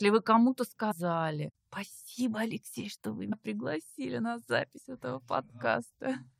вы кому-то сказали, спасибо, Алексей, что вы меня пригласили на запись этого подкаста.